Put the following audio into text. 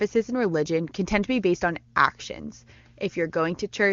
emphasis in religion can tend to be based on actions. If you're going to church,